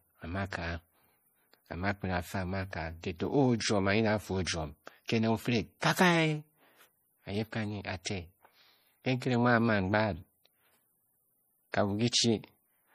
a mu a kang a mu akpere a-fe a mu a kang te te a o-juom a-nyid a fu o-juom, ke na o-fire kakai a yip kanyi a-te, ke nkere